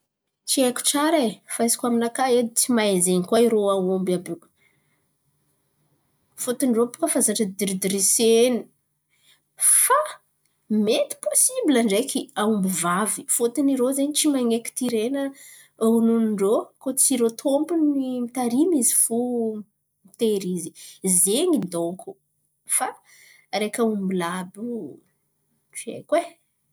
Tsy haiko tsara ai! Fa izy kô aminakà edy tsy mahay zen̈y koa irô aomby àby io. Fôton̈y irô bakà efa zatra diresdiresen̈a fa mety posibla ndraiky aomby vavy fôton̈y irô tsy maneky tirena nonon-drô koa tsy irô tômpon̈y mitarimy izy fo mitery izy. Zen̈y donko fa araiky aomby lahy àby io tsy haiko e.